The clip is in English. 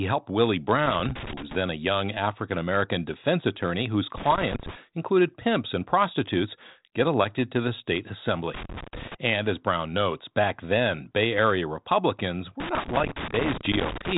helped Willie Brown, who was then a young African American defense attorney whose clients included pimps and prostitutes, get elected to the state assembly. And as Brown notes, back then, Bay Area Republicans were not like today's GOP,